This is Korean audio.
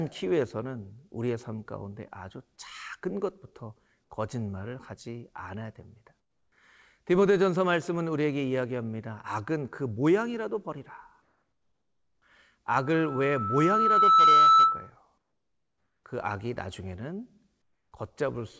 않기 위해서는 우리의 삶 가운데 아주 작은 것부터 거짓말을 하지 않아야 됩니다. 디모데전서 말씀은 우리에게 이야기합니다. 악은 그 모양이라도 버리라. 악을 왜 모양이라도 버려야 할까요? 그 악이 나중에는 걷잡을 수